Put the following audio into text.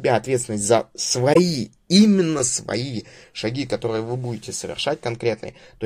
ответственность за свои, именно свои шаги, которые вы будете совершать конкретные, то